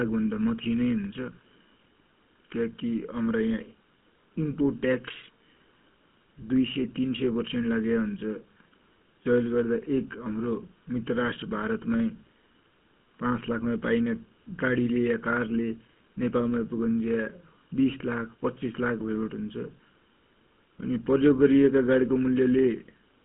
भन्दा माथिनै हुन्छ। क्याकी हमरा या इम्पोर्ट ट्याक्स दुइ सय, तीन सय पर्सैण्ट लाग्या हुन्छ। जैले गद्दा एक हाम्रो मित्ररास्ट्र भारतमाइ पाँच लाख माइ पाइन्या गाडीलै कारलै नेपालमा पुगुन्ज्या बिष लाख पच्चीस लाख होइबटि हुन्छ, अनि प्रयोग गरियाका गाडीको मूल्यलै